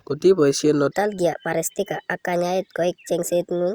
Kotiboisien 'notalgia paresthica ak kanyaet' koik cheng'seet ng'ung'